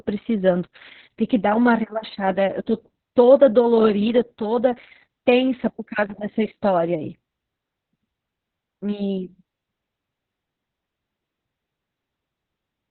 precisando. Tem que dar uma relaxada. Eu tô toda dolorida, toda tensa por causa dessa história aí. Me,